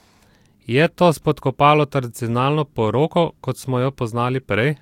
Je to spodkopalo tradicionalno poroko, kot smo jo poznali prej?